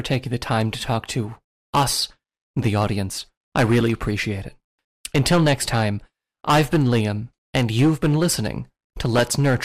taking the time to talk to us, the audience. I really appreciate it. Until next time, I've been Liam, and you've been listening to Let's Nurture,